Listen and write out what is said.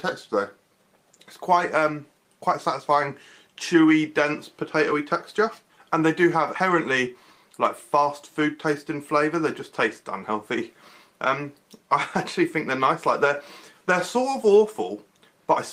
texture though. It's quite um quite satisfying, chewy, dense, potatoey texture, and they do have inherently like fast food taste and flavour. They just taste unhealthy. Um, I actually think they're nice. Like they're they're sort of awful, but I